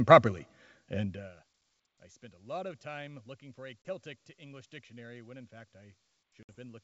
properly. And, uh, I spent a lot of time looking for a Celtic to English dictionary when, in fact, I should have been